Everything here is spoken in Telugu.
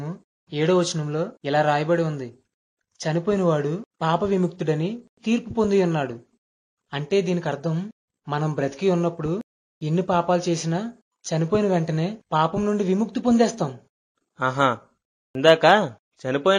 ఏడో వచనంలో ఇలా రాయబడి ఉంది చనిపోయిన వాడు పాప విముక్తుడని తీర్పు పొంది ఉన్నాడు అంటే దీనికి అర్థం మనం బ్రతికి ఉన్నప్పుడు ఎన్ని పాపాలు చేసినా చనిపోయిన వెంటనే పాపం నుండి విముక్తి పొందేస్తాం ఆహా ఇందాక చనిపోయిన